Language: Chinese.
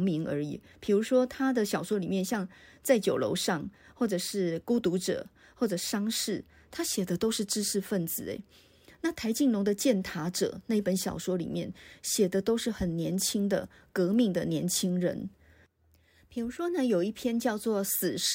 民而已。比如说他的小说里面，像在酒楼上，或者是孤独者，或者伤逝，他写的都是知识分子诶。那台静农的《践踏者》那本小说里面写的都是很年轻的革命的年轻人。比如说呢，有一篇叫做《死士